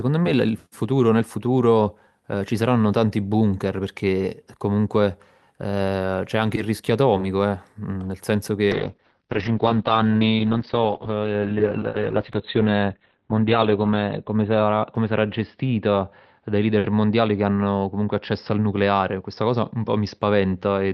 secondo me il futuro, nel futuro eh, ci saranno tanti bunker perché comunque eh, c'è anche il rischio atomico, eh, mm, nel senso che tra 50 anni non so eh, l- la, la situazione mondiale come, come sarà, come sarà gestita dai leader mondiali che hanno comunque accesso al nucleare. Questa cosa un po' mi spaventa e